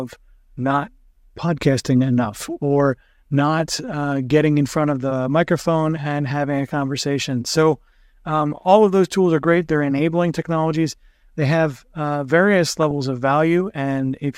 not podcasting enough or not uh, getting in front of the microphone and having a conversation. So, um, all of those tools are great. They're enabling technologies. They have uh, various levels of value. And if